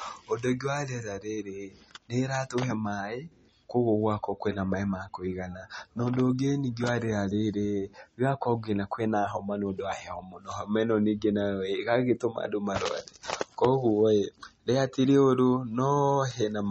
Ũndũ ũngĩ wa rĩera rĩrĩ, nĩ rĩratũhe maĩ, kũguo gũgakorwo kwĩna maĩ ma kũigana. Na ũndũ ũngĩ ningĩ wa rĩera rĩrĩ, rĩgakorwo nginya kwĩna homa nĩ ũndũ wa heho mũno. Homa ĩno ningĩ nayo ĩĩ, ĩgagĩtũma andũ marũare. Kũgui ĩĩ, rĩera ti rĩũru, no hena